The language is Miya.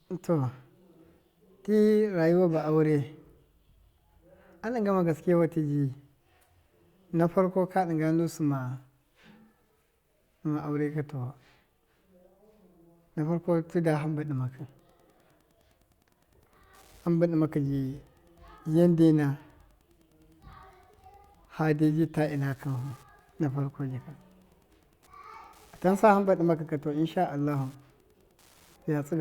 To ti rayuwa ba aure, a ɗɨngɨ ma gaskewatɨ ji na farko ka dɨnga ndu sɨma ɗɨma aure ka na farko tɨda hamba ɗɨmakɨ, hamba ɗɨma kɨ ji yandena fade bɨ ta tna kanfu, na farko jika, fatansa hamba ɗɨmakɨ ka to ka samusa ghɨnsɨ ka, fɨya tsɨgafu